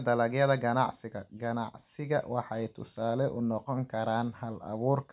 Dalagyada Ganacsiga Ganacsiga waxay tusaale u noqon karaan hal-abuurka